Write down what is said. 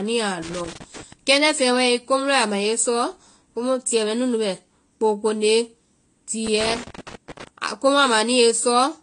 anu yaa lɔŋ, kɛndɛ́ feŋɛ wae komu ya a ma anu yɛi sɔ, komu tiɛ mɛɛ nu nu bɛ, póokonde, tiɛɛ, a- komu a ma anu yɛi sɔɔ,